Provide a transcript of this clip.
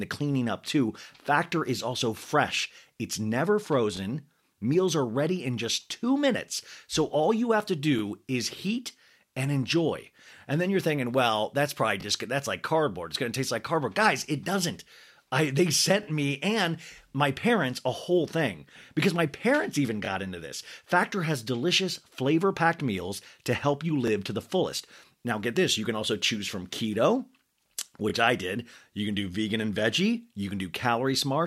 the cleaning up too. Factor is also fresh. It's never frozen. Meals are ready in just two minutes, so all you have to do is heat and enjoy. And then you're thinking, well, that's probably just that's like cardboard. It's going to taste like cardboard, guys. It doesn't. I they sent me and my parents a whole thing because my parents even got into this. Factor has delicious, flavor-packed meals to help you live to the fullest. Now get this, you can also choose from keto, which I did. You can do vegan and veggie, you can do calorie smart,